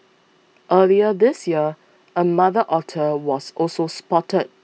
earlier this year a mother otter was also spotted